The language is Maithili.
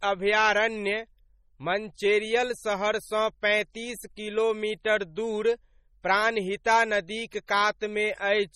अभयारण्य, मञ्चेरियल शहरसँ पैँतीस किलोमीटर दूर, प्राणहिता नदीक कातमे अछि।